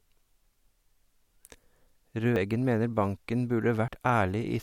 Røeggen mener banken burde vært ærlig i